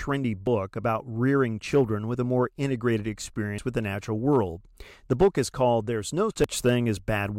trendy book about rearing children with a more integrated experience with the natural world. The book is called There's No Such Thing as Bad